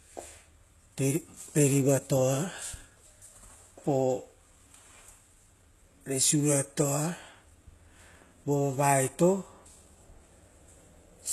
perivato, resiurato, vovavaeto,